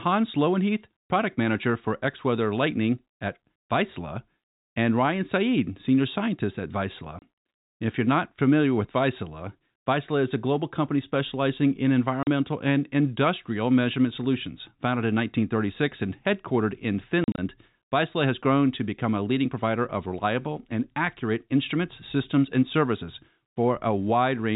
Hans Loewenheath, Product Manager for Xweather Lightning at Vaisala, and Ryan Said, Senior Scientist at Vaisala. If you're not familiar with Vaisala, Vaisala is a global company specializing in environmental and industrial measurement solutions. Founded in 1936 and headquartered in Finland, Vaisala has grown to become a leading provider of reliable and accurate instruments, systems, and services for a wide range